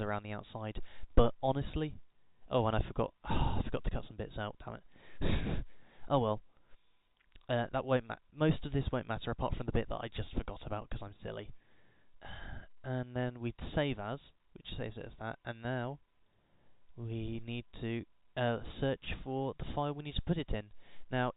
around the outside, but honestly, Oh, and I forgot. Oh, I forgot to cut some bits out. Damn it. oh well. Uh, that won't matter. Most of this won't matter, apart from the bit that I just forgot about because I'm silly. And then we save as, which saves it as that. And now we need to uh, search for the file we need to put it in. Now,